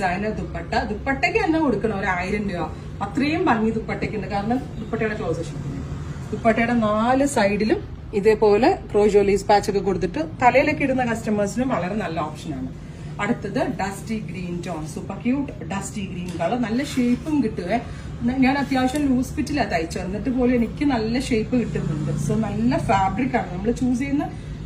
designer dupatta ദുപ്പട്ടയ്ക്ക് തന്നെ കൊടുക്കണം ഒരു ആയിരം രൂപ അത്രയും ഭംഗി ദുപ്പട്ടയ്ക്കുണ്ട് കാരണം ദുപ്പട്ടയുടെ ക്ലോസ് ദുപ്പട്ടയുടെ നാല് സൈഡിലും ഇതേപോലെ ക്രോജോലീസ് പാച്ച് ഒക്കെ കൊടുത്തിട്ട് തലയിലൊക്കെ ഇടുന്ന കസ്റ്റമേഴ്സിനും വളരെ നല്ല ഓപ്ഷനാണ് അടുത്തത് dusty green tone super cute dusty green colour നല്ല ഷേപ്പും കിട്ടുവേ ഞാൻ അത്യാവശ്യം ലൂസ് ഫിറ്റിലാണ് തയ്ച്ചു എന്നിട്ട് പോലും എനിക്ക് നല്ല ഷേപ്പ് കിട്ടുന്നുണ്ട് സോ നല്ല ഫാബ്രിക് ആണ് നമ്മൾ ചൂസ് ചെയ്യുന്ന